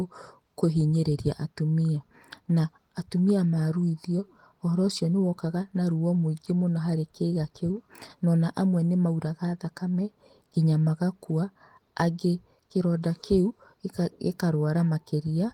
kũhinyĩrĩria atumia. Na atumia maruithio ũhoro ũcio nĩ wokaga na ruo rwĩingĩ mũno harĩ kĩiga kĩu o na amwe nĩ maũraga thakame nginya magakua, angĩ kĩronda kĩu gĩkarũara makĩria